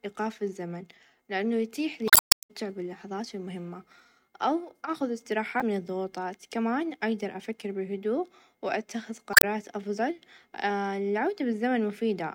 إيقاف الزمن؛ لإنه يتيح لي التمتع باللحظات المهمة، أو أخذ استراحات من الظغوطات، كمان أقدر أفكر بهدوء، وأتخذ قرارات أفظل العودة بالزمن مفيدة،